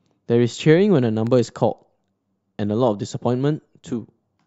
there is cheering when a number is called and a lot of disappointment too